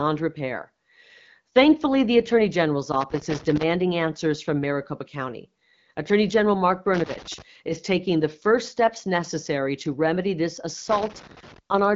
repair. Thankfully, the Attorney General's office is demanding answers from Maricopa County. Attorney General Mark Brnovich is taking the first steps necessary to remedy this assault on our